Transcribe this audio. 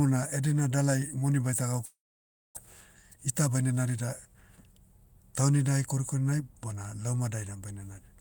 bamona edena dalai, moni baita gaukara ita baine narida, taunida ikorikorinai, bona laumadai dan baina nad.